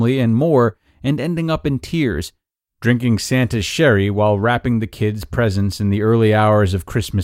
and more, and ending up in tears, drinking Santa's sherry while wrapping the kids' presents in the early hours of Christmas